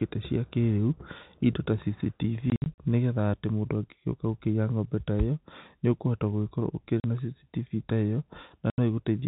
cia kĩrĩu. Ĩndo ta cctv nĩgetha atĩ mũndũ angĩũka kũia ng'ombe ta ĩyo ,nĩũkũhota gũkorwo ũkĩrĩ na cctv ta ĩo . Nanoĩgĩgũteithie